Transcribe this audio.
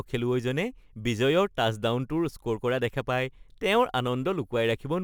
খেলুৱৈজনে বিজয়ৰ টাচডাউনটোৰ স্ক’ৰ কৰা দেখা পাই তেওঁৰ আনন্দ লুকুৱাই ৰাখিব